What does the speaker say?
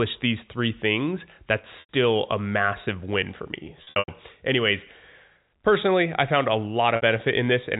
these three things, that's still a massive win for me. So, anyways, Personally, I found a lot benefit in this and